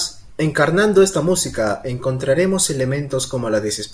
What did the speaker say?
encarnando esta música encontraremos elementos como la